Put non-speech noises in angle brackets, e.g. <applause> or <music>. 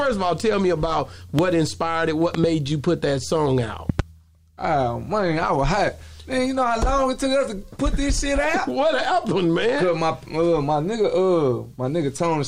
First of all, tell me about what inspired it. What made you put that song out? Oh man, I was hot. Man, you know how long it took us to put this shit out? <laughs> what happened, man? Cause my uh, my nigga uh my nigga Tony,